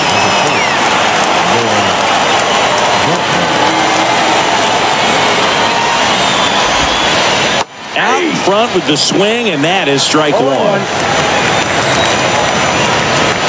Out front with the swing, and that is strike one.